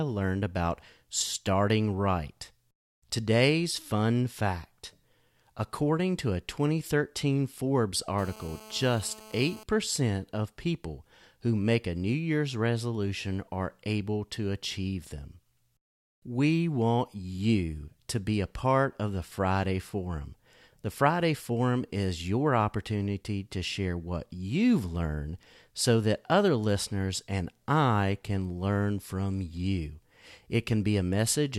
learned about starting right. Today's fun fact According to a 2013 Forbes article, just 8% of people who make a New Year's resolution are able to achieve them. We want you to be a part of the Friday Forum. The Friday Forum is your opportunity to share what you've learned so that other listeners and I can learn from you. It can be a message